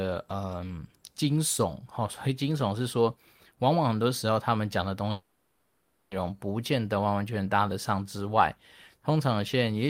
的？嗯。惊悚，哦，所以惊悚是说，往往很多时候他们讲的东容不见得完完全搭得上之外，通常现在也